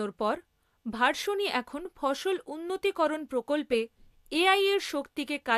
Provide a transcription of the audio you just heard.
পর ভার্শনি এখন ফসল উন্নতিকরণ প্রকল্পে এ.আইয়ের শক্তিকে